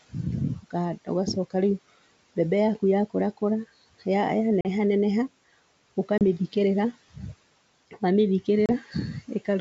ũkahanda. Ũgacoka rĩu mbembe yaku yakũrakũra yaneehaneneha ũkamĩthikĩrĩra, wamĩthikĩrĩra ĩkaruta,